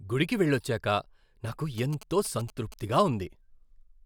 గుడికి వెళ్లొచ్చాక నాకు ఎంతో సంతృప్తిగా ఉంది.